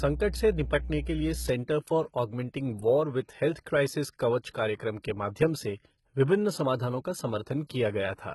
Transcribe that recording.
संकट से निपटने के लिए centre for augmenting war with health crisis Kavach कार्यक्रम के माध्यम से विभिन्न समाधानों का समर्थन किया गया था।